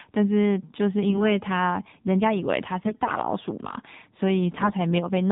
但是就是因为他，人家以为他是大老鼠嘛，所以他才没有被